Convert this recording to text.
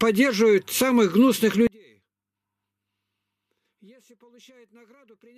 поддерживает самых гнусных людей – если получает награду,